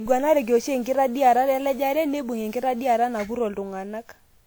Eiguanareki oshi tenkitadiata elejare neibungi tenkitadiata napuro ltunganak.